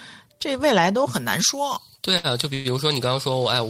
这未来都很难说。对啊，就比如说你刚刚说我哎，我现在